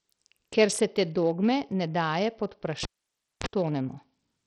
Ker se te dogme ne daje pod vprašaj, tonemo.